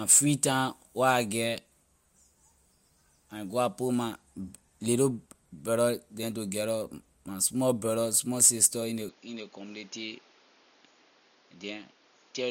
free time where I get I can go I put my little brother them together my small brother small sister in ley community then tell